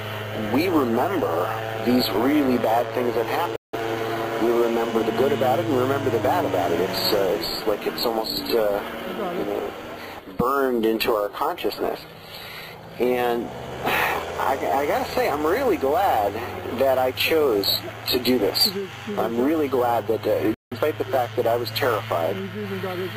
we remember these really bad things that happened. We remember the good about it and we remember the bad about it. It's, uh, it's like it's almost, uh, you know, burned into our consciousness. And I, I gotta say, I'm really glad that I chose to do this. Mm-hmm. I'm really glad that, uh, despite the fact that I was terrified, mm-hmm.